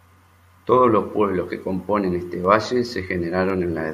Todos los pueblos que componen este valle se generaron en la